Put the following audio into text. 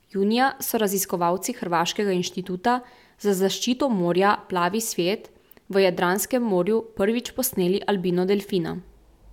Junija so raziskovalci hrvaškega inštituta za zaščito morja Plavi svijet v Jadranskem morju prvič posneli albino delfina.